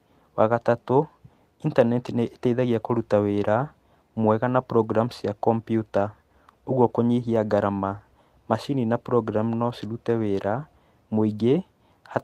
Wagatatũ, intaneti nĩteithagia kũruta wĩra, mwega na program cia computa, ũguo kũnyihia garama. Macini na program nocirute wĩra mũingĩ